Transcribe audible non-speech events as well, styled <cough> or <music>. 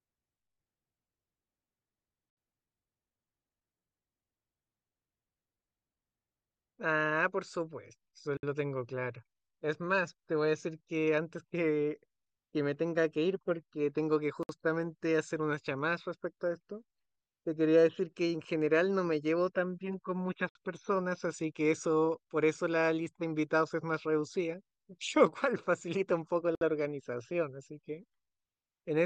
Ah, por supuesto, eso lo tengo claro. Es más, te voy a decir que antes que, que me tenga que ir, porque tengo que justamente hacer unas llamadas respecto a esto, te quería decir que en general no me llevo tan bien con muchas personas, así que eso, por eso la lista de invitados es más reducida, <laughs> lo cual facilita un poco la organización, así que en